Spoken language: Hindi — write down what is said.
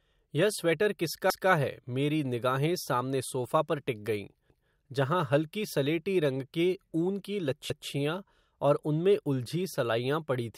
यह स्वेटर किसका है मेरी निगाहें सामने सोफ़ा पर टिक गईं, जहाँ हल्की सलेटी रंग के ऊन की लच्छियां, और उनमें उलझी सलाइयां पड़ी